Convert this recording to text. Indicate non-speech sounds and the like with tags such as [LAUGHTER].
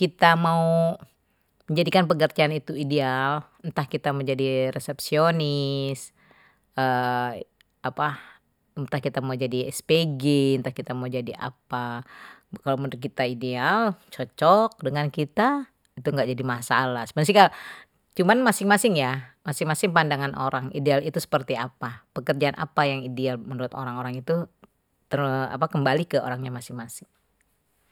kita mau menjadikan pekerjaan itu ideal entah kita menjadi resepsionis [HESITATION] apa entah kita mau jadi spg entah kita mau jadi apa kalau menurut kita ideal cocok dengan kita itu enggak jadi masalah, sebenarnya sih cuman masing-masing ya masing-masing pandangan orang ideal itu seperti apa pekerjaan apa yang dia menurut orang-orang itu eee [HESITATION] apa kembali ke orangnya masing-masing.